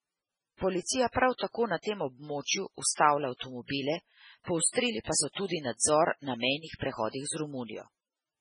Policija prav tako na tem območju ustavlja avtomobile, poostrili pa so tudi nadzor na mejnih prehodih z Romunijo.